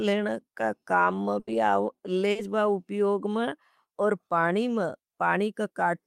लेन का काम में भी आओ। लेज वा उपियोग में, पानी का काटना